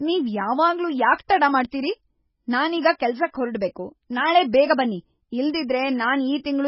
ನೀವ್ ಯಾವಾಗ್ಲೂ ಯಾಕ್ ತಡ ಮಾಡ್ತೀರಿ? ನಾನೀಗ ಕೆಲ್ಸಕ್ ಹೊರಡ್ಬೇಕು! ನಾಳೆ ಬೇಗ ಬನ್ನಿ, ಇಲ್ದಿದ್ರೆ ನಾನ್ ಈ ತಿಂಗ್ಳು